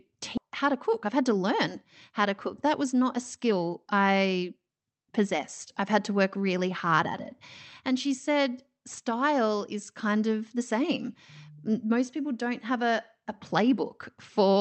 teach how to cook. I've had to learn how to cook. That was not a skill I possessed. I've had to work really hard at it. And she said, style is kind of the same. Most people don't have a, a playbook for